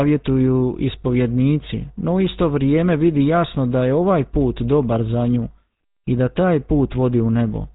savjetuju ispovjednici, no u isto vrijeme vidi jasno da je ovaj put dobar za nju i da taj put vodi u nebo.